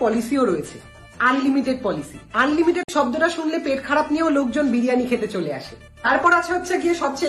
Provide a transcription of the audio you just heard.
পলিসিও রয়েছে unlimited policy unlimited শব্দটা শুনলে পেট খারাপ নিয়েও লোকজন বিরিয়ানি খেতে চলে আসে তারপর আছে হচ্ছে গিয়ে সবচেয়ে